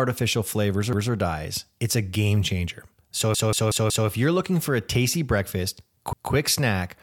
artificial flavors or dyes. It's a game changer. So if you're looking for a tasty breakfast, quick snack,